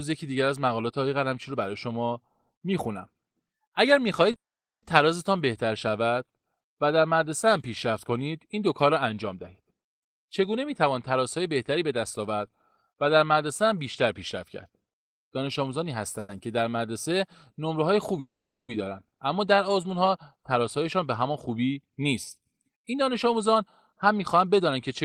یکی دیگر از مقالات آقای قلمچی رو برای شما میخونم اگر میخواهید ترازتان بهتر شود و در مدرسه هم پیشرفت کنید این دو کار را انجام دهید چگونه میتوان ترازهای بهتری به دست آورد و در مدرسه هم بیشتر پیشرفت کرد دانش آموزانی هستند که در مدرسه نمره های خوبی دارند اما در آزمون ها به همان خوبی نیست این دانش آموزان هم میخواهند بدانند که